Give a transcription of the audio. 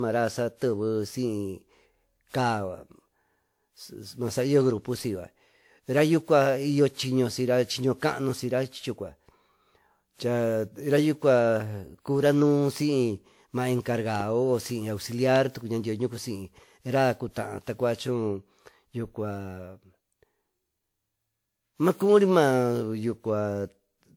mara sate besiy caá yucua masairo grupo siyucua rá yucua iyo chiño sidra siño caañu siyra chi chi chucua rayucua cuvira nuú soy ma encargado o soy auxiliar nucu siy raacuta tacua choo yucua macu riymayo